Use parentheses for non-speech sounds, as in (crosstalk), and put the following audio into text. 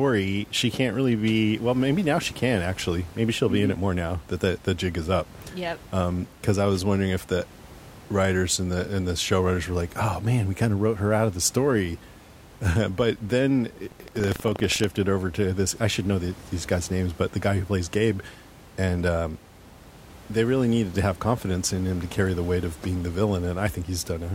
story, she can't really be. Well, maybe now she can actually. Maybe she'll be mm-hmm. in it mm-hmm. more now that the, the jig is up. Yep. Um, because I was wondering if the writers and the and the showrunners were like, oh man, we kind of wrote her out of the story. (laughs) but then the focus shifted over to this. I should know the, these guys' names, but the guy who plays Gabe, and um, they really needed to have confidence in him to carry the weight of being the villain. And I think he's done a